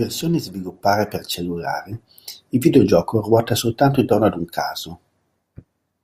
versioni sviluppare per cellulari, il videogioco ruota soltanto intorno ad un caso.